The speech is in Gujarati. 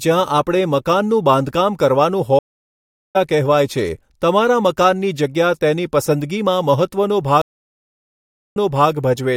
જ્યાં આપણે મકાનનું બાંધકામ કરવાનું હોય જગ્યા કહેવાય છે. તમારા મકાનની જગ્યા તેની પસંદગીમાં મહત્ત્વનો ભાગ ભજવે